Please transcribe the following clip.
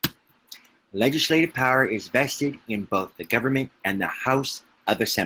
Legislative power is vested in both the government and the House of Assembly.